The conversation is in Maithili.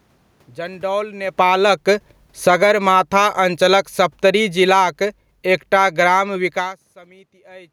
जण्डौल नेपालक सगरमाथा अञ्चलक सप्तरी जिलाक एकटा ग्राम विकास समिति